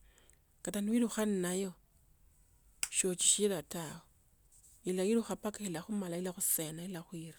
kata noilukha mayo sochishila tawe. Insofu iira paka ilakhumala